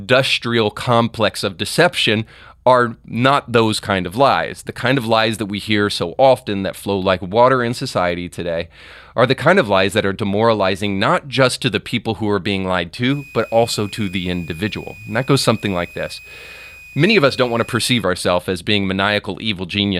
industrial complex of deception are not those kind of lies. The kind of lies that we hear so often that flow like water in society today are the kind of lies that are demoralizing not just to the people who are being lied to, but also to the individual. And that goes something like this many of us don't want to perceive ourselves as being maniacal evil geniuses